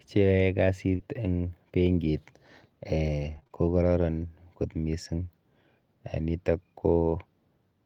cheyoe kasit eng benkit um kokororon kot mising. Nitok ko